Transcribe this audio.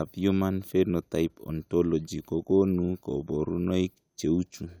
Human Phenotype Ontology kokonu koborunoik cheuchu.